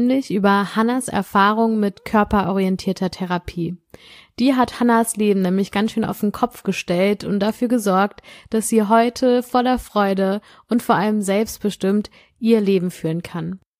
nämlich über Hannas Erfahrung mit körperorientierter Therapie. Die hat Hannas Leben nämlich ganz schön auf den Kopf gestellt und dafür gesorgt, dass sie heute voller Freude und vor allem selbstbestimmt ihr Leben führen kann.